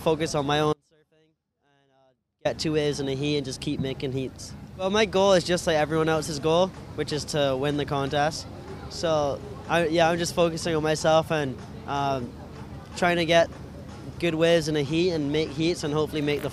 focus on my own get two waves in a heat and just keep making heats. Well, my goal is just like everyone else's goal, which is to win the contest. So, I, yeah, I'm just focusing on myself and. Um, trying to get good waves in a heat and make heats and hopefully make the